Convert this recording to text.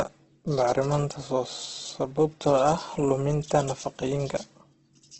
bacriminta sababtoo ah luminta nafaqooyinka.